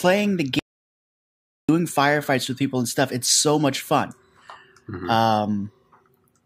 playing the game doing firefights with people and stuff, it's so much fun. Mm-hmm. Um,